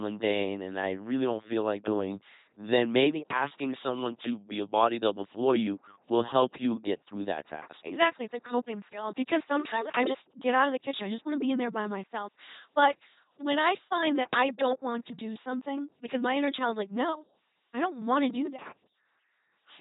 mundane and i really don't feel like doing then maybe asking someone to be a body double for you will help you get through that task exactly it's a coping skill because sometimes i just get out of the kitchen i just want to be in there by myself but when i find that i don't want to do something because my inner child's like no i don't want to do that